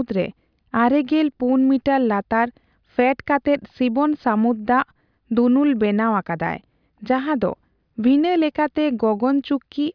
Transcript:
ᱨᱮ ᱟᱨᱮᱜᱮᱞ ᱯᱩᱱ ᱢᱤᱴᱟᱨ ᱞᱟᱛᱟᱨ ᱯᱷᱮᱰ ᱠᱟᱛᱮᱫ ᱥᱤᱵᱚᱱ ᱥᱟᱹᱢᱩᱫᱽ ᱫᱟᱜ ᱫᱩᱱᱩᱞ ᱵᱮᱱᱟᱣ ᱟᱠᱟᱫᱟᱭ ᱡᱟᱦᱟᱸ ᱫᱚ ᱵᱷᱤᱱᱟᱹ ᱞᱮᱠᱟᱛᱮ ᱜᱚᱜᱚᱱ ᱪᱩᱠᱠᱤ